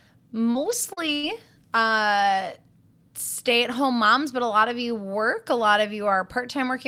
mostly uh, stay at home moms, but a lot of you work. A lot of you are part time working